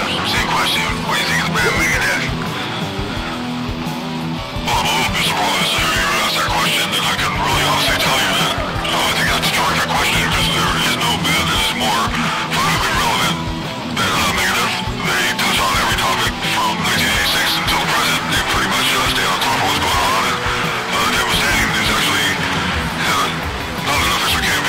Same question. What do you think of the band pretty much us. They are